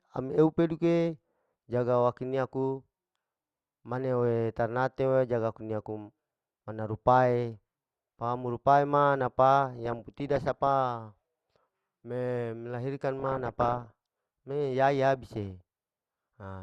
amieu peduke jaga wakeniaku mane we tarnate jaga akuniaku manarupa'e, pa murapae napa putida sapa me melahirkan napa me yaya abise e